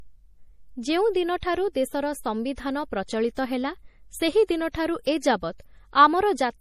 ଯେଉଁଦିନ ଠାରୁ ଦେଶର ସମ୍ବିଧାନ ପ୍ରଚଳିତ ହେଲା, ସେହିଦିନ ଠାରୁ ଏଯାବତ୍ ଆମର ଯାତ୍ରା